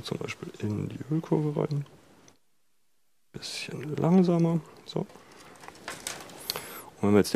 zum Beispiel in die Ölkurve rein. Bisschen langsamer, so. Und wenn wir jetzt